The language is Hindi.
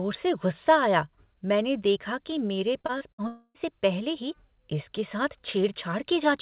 ज़ोर से गुस्सा आया मैंने देखा कि मेरे पास पहुंचने से पहले ही इसके साथ छेड़छाड़ की जा